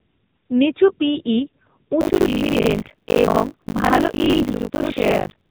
নিচু পি ইউঁচু ডিভিডেণ্ডএবং ভালইল্ডযুক্ত শেয়ার